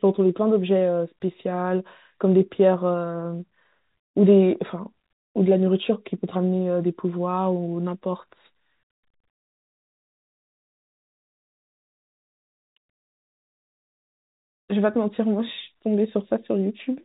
peux retrouver plein d'objets euh, spéciaux comme des pierres euh, ou des, enfin, ou de la nourriture qui peut te ramener euh, des pouvoirs ou n'importe. Je vais pas te mentir, moi, je suis tombée sur ça sur YouTube.